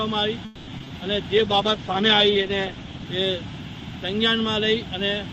લેવામાં આવી અને જે બાબત સામે આવી એને એ સંજ્ઞાનમાં લઈ અને